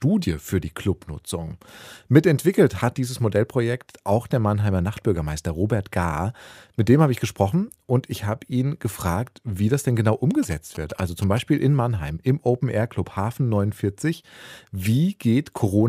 Studie für die Clubnutzung. Mitentwickelt hat dieses Modellprojekt auch der Mannheimer Nachtbürgermeister Robert Gahr. Mit dem habe ich gesprochen und ich habe ihn gefragt, wie das denn genau umgesetzt wird. Also zum Beispiel in Mannheim im Open Air Club Hafen 49. Wie geht